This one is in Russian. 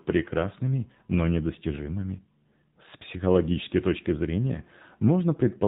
прекрасными, но недостижимыми. С психологической точки зрения, можно предположить,